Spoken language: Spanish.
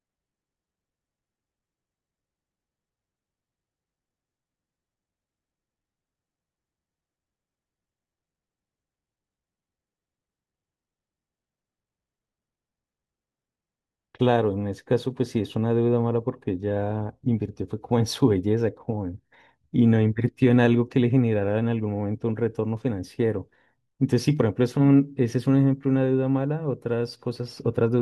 Claro, en ese caso, pues sí es una deuda mala porque ya invirtió fue como en su belleza, como en- y no invirtió en algo que le generara en algún momento un retorno financiero. Entonces, sí, por ejemplo, es un- ese es un ejemplo de una deuda mala. Otras cosas, otras